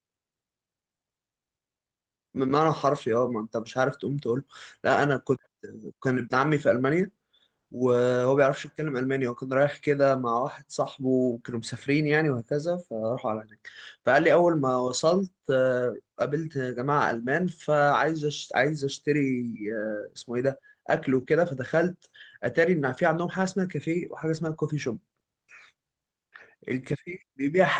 بمعنى حرفي اه ما أنت مش عارف تقوم تقول لا أنا كنت كان ابن عمي في ألمانيا وهو بيعرفش يتكلم ألماني وكان رايح كده مع واحد صاحبه وكانوا مسافرين يعني وهكذا فراحوا على هناك فقال لي أول ما وصلت آه، قابلت جماعة ألمان فعايز أش... عايز أشتري آه، اسمه إيه ده أكل وكده فدخلت أتاري إن في عندهم حاجة اسمها كافيه وحاجة اسمها كوفي شوب الكافيه بيبيع